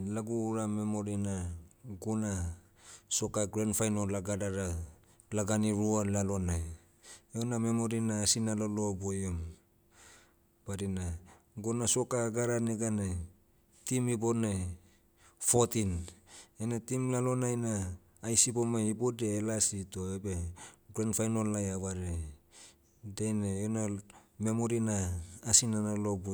lagu ura memory na, guna, soccer grand final agadara, lagani rua lalonai. Heuna memory na asi nalaloa boiom. Badina, guna soccer agadara neganai, team ibonai, fourteen. Heina team lalonai na, ai sibomai ibodiai lasi toh oibe, grand final ai avareai. Dainai ena, memory na, asi nalaloa